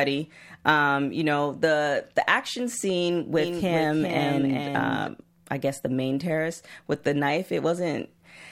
Um, you know, the the action scene with him and um, I guess the main terrorist with the knife. It wasn't